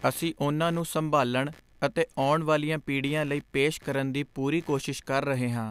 ਅਸੀਂ ਉਨ੍ਹਾਂ ਨੂੰ ਸੰਭਾਲਣ ਅਤੇ ਆਉਣ ਵਾਲੀਆਂ ਪੀੜ੍ਹੀਆਂ ਲਈ ਪੇਸ਼ ਕਰਨ ਦੀ ਪੂਰੀ ਕੋਸ਼ਿਸ਼ ਕਰ ਰਹੇ ਹਾਂ।